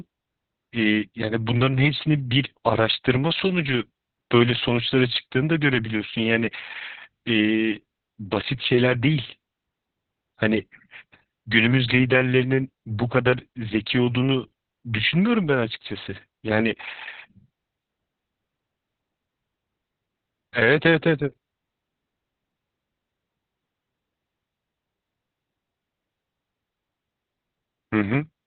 e, yani bunların hepsini bir araştırma sonucu böyle sonuçları çıktığını da görebiliyorsun. Yani e, basit şeyler değil. Hani günümüz liderlerinin bu kadar zeki olduğunu düşünmüyorum ben açıkçası. Yani evet evet evet. Evet. Hı hı.